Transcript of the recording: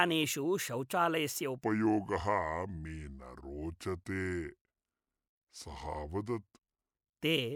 शौचालयस्य उपयोगः मे न रोचते, सः अवदत्, ते